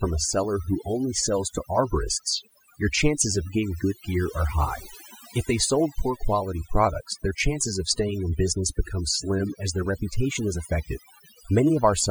from a seller who only sells to arborists, your chances of getting good gear are high. If they sold poor quality products, their chances of staying in business become slim as their reputation is affected. Many of our